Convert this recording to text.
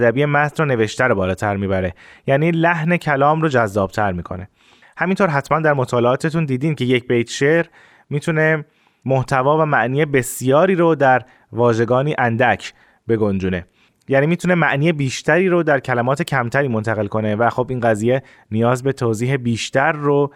ادبی متن رو نوشته رو بالاتر میبره یعنی لحن کلام رو جذابتر میکنه همینطور حتما در مطالعاتتون دیدین که یک بیت شعر میتونه محتوا و معنی بسیاری رو در واژگانی اندک بگنجونه یعنی میتونه معنی بیشتری رو در کلمات کمتری منتقل کنه و خب این قضیه نیاز به توضیح بیشتر رو